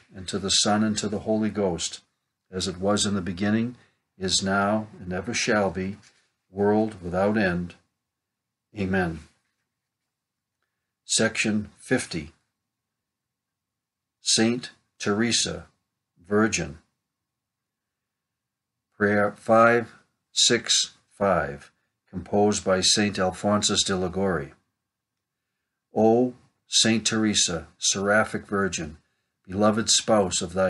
and to the Son, and to the Holy Ghost, as it was in the beginning, is now, and ever shall be, world without end. Amen. Section 50 Saint Teresa, Virgin. Prayer 565, composed by Saint Alphonsus de Liguori. O Saint Teresa, seraphic virgin, beloved spouse of thy